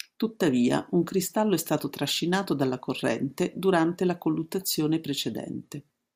Tuttavia un cristallo è stato trascinato dalla corrente durante la colluttazione precedente.